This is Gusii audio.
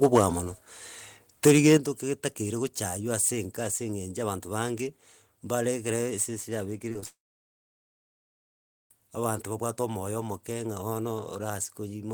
kobua mono teri gento getakeire gochaywa ase enka ase eng'echo abanto bange, mbare ekere, esese yabekire abanto babwate omoyo omoke ng'a bono orase koyimoka